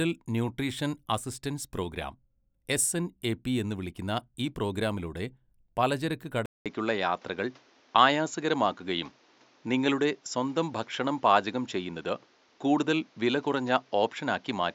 nutrition assistance program, SNAP എന്ന് വിളിക്കുന്ന ഈ പ്രോഗ്രാമിലൂടെ പലചരക്ക് കടയിലേക്കുള്ള യാത്രകൾ ആയാസകരമാക്കുകയും നിങ്ങളുടെ സ്വന്തം ഭക്ഷണം പാചകം ചെയ്യുന്നത് കൂടുതൽ വിലകുറഞ്ഞ ഓപ്ഷനാക്കി